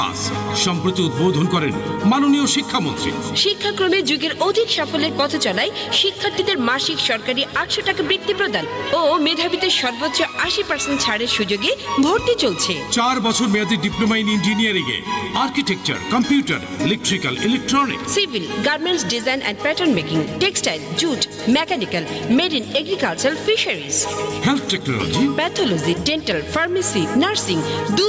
সম্প্রতি উদ্বোধন করেন মাননীয় শিক্ষামন্ত্রী শিক্ষাক্রমে যুগের অধিক সাফল্যের পথ চলায় শিক্ষার্থীদের মাসিক সরকারি আটশো টাকা বৃত্তি প্রদান ও মেধাবীদের সর্বোচ্চ আশি পার্সেন্ট ছাড়ের সুযোগে ভর্তি চলছে চার বছর মেয়াদী ডিপ্লোমা ইন ইঞ্জিনিয়ারিং এ architecture computer electrical electronic civil garments design and pattern making textile jute mechanical মেড in agriculture fisheries health technology pathology dental pharmacy nursing দু